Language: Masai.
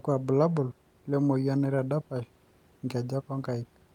kakua irbulabol le moyian naitadapsh inkejek o nkaik